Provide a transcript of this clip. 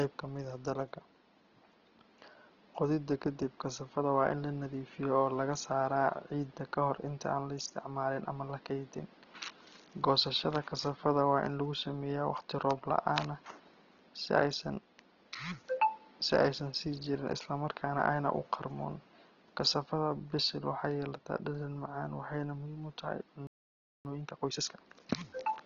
qayb ka mid ah dalagga. Qodida kadib, kasafaada waa in la nadiifiyaa oo laga saaraa ciidda kahor inta aan la isticmaalin ama la keydin. Goosashada kasafaada waa in lagu sameeyaa waqti roob la’aan ah si ay u sii jiraan isla markaana aanay u qarmuun. Kasafaada bisil waxay yeelataa dhadhan macaan waxayna muhiim u tahay cunnooyinka qoysaska.